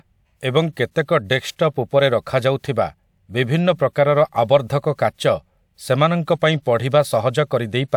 ଏବଂ କେତେକ ଡେସ୍କ୍‍ଟପ୍‍ ଉପରେ ରଖାଯାଉଥିବା ବିଭିନ୍ନ ପ୍ରକାରର ଆବର୍ଦ୍ଧକ କାଚ ସେମାନଙ୍କ ପାଇଁ ପଢ଼ିବା ସହଜ କରିଦେଇପାରିବ